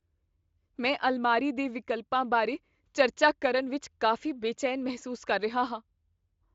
ਮੈਂ ਅਲਮਾਰੀ ਦੇ ਵਿਕਲਪਾਂ ਬਾਰੇ ਚਰਚਾ ਕਰਨ ਵਿੱਚ ਕਾਫ਼ੀ ਬੇਚੈਨ ਮਹਿਸੂਸ ਕਰ ਰਿਹਾ ਹਾਂ।